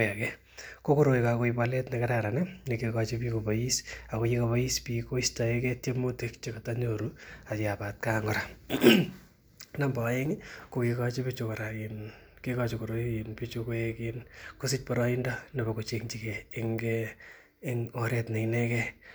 age. Ko koroi kogoib walet nekaran ne kiigochi biik kobois ago yekobois biik koistoenge tyemutik che kotonyoru en atkan kora. Nebo oeng ko kiigochi bichu kora, kiigochi bichu kosich boroindo nebo kochengchi ge en oret ne inegen